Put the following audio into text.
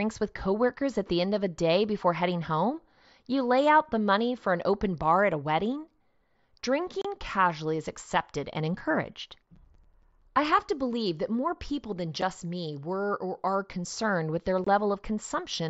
drinks with coworkers at the end of a day before heading home, you lay out the money for an open bar at a wedding. Drinking casually is accepted and encouraged. I have to believe that more people than just me were or are concerned with their level of consumption